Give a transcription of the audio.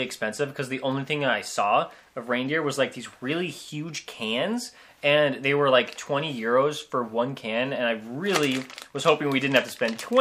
expensive because the only thing I saw of reindeer was like these really huge cans, and they were like 20 euros for one can, and I really was hoping we didn't have to spend